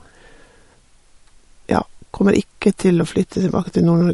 Ja, kommer ikke til å flytte tilbake til Nord-Norge.